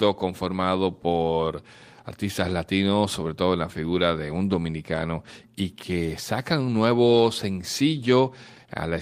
conformado por artistas latinos, sobre todo en la figura de un dominicano, y que sacan un nuevo sencillo a la